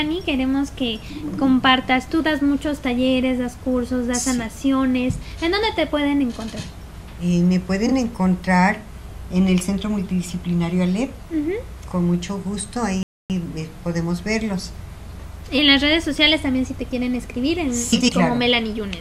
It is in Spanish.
queremos que compartas. Tú das muchos talleres, das cursos, das sanaciones. ¿En dónde te pueden encontrar? y eh, me pueden encontrar en el Centro Multidisciplinario Alep. Con mucho gusto, ahí eh, podemos verlos. En las redes sociales también si te quieren escribir, en, como Melanie Yunes.